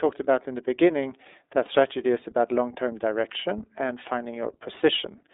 talked about in the beginning that strategy is about long-term direction and finding your position.